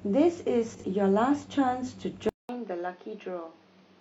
this is your last chance to join the lucky draw